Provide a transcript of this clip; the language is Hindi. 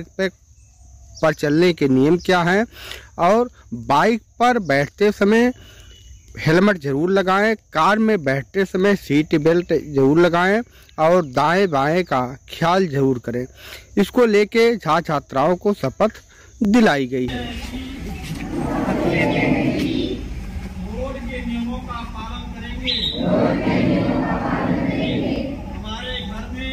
पर पर चलने के नियम क्या हैं और बाइक पर बैठते समय हेलमेट ज़रूर लगाएं कार में बैठते समय सीट बेल्ट ज़रूर लगाएं और दाएं बाएं का ख्याल ज़रूर करें इसको लेके छात्र छात्राओं को शपथ दिलाई गई है के का पालन करेंगे हमारे घर